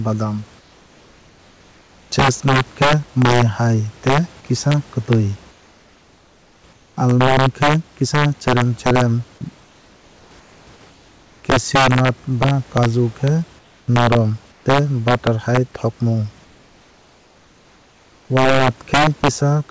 badam. Chestnut khe mai hai tei kisa kwtwui. Almond khe kisa cherem cherem. Cashew nut ba kaju khe norom tei butter hai thokmung. Walnut khe kisa